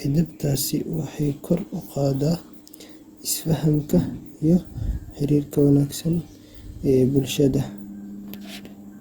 Edebtaasi waxay kor u qaaddaa is-fahamka iyo xiriirka wanaagsan ee bulshada.